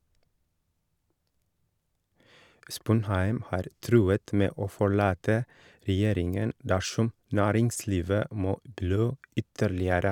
Sponheim har truet med å forlate Regjeringen dersom næringslivet må blø ytterligere.